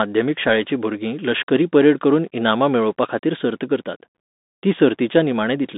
माध्यमीक शाळेचीं भुरगीं लश्करी परेड करून इनामां मेळोवपा खातीर सर्त करतात. तीं सर्तीच्या निमाणें दितले.